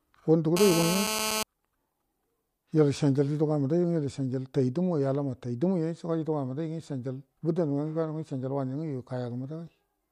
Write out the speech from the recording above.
ngundu gudo yugan nga yol in shanjal yuduga mbədai ngayal ishanjal ta dumu alama tai dumu nga yuduga mbədai nga yal ishanjal bədənyo yuduga mbədai nga ishanjal yaru ikai agəmbədai